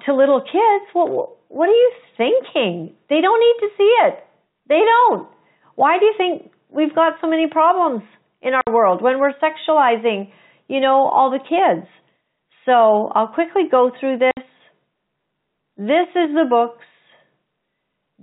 to little kids what what are you thinking they don't need to see it they don't. Why do you think we've got so many problems in our world when we're sexualizing, you know, all the kids? So I'll quickly go through this. This is the books.